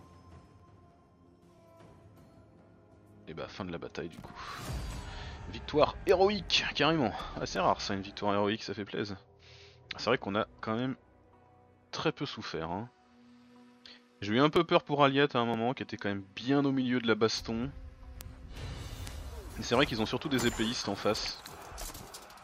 Et bah fin de la bataille du coup. Victoire héroïque, carrément. Assez ah, rare ça, une victoire héroïque, ça fait plaisir. C'est vrai qu'on a quand même très peu souffert. Hein. J'ai eu un peu peur pour Aliette à un moment, qui était quand même bien au milieu de la baston. C'est vrai qu'ils ont surtout des épéistes en face.